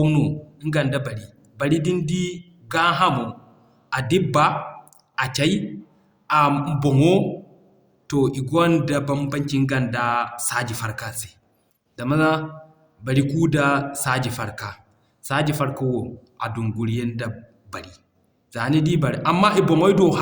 goono nga da bari, Bari din d'i gaa hamo, a dibba,a cay, a boŋo, to i gwanda banbanci nga da saaji farka se. Zama Bari kuu da saaji farka, saaji farka wo a dunguriyan da bari. Zaa ni di Bari. Amma i boŋey do